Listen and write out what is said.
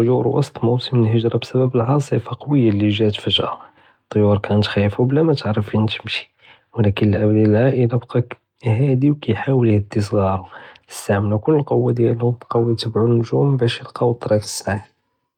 אלטויור וסת מוסם האליגה בסבב עספה כוויה לי ג'את فجאה, אלטויור קנת חאיפה, ובלא מא תערף וין תמשי, ולקין אלאב דיאל אלעאילה בקע האדי ו קיהת'ול יהדי סג'ארוה, סטעמלו קול אלכועה דיאלוהום ובקעו יתובעו נוג'ום באש ילקאו טריק אלסחיח,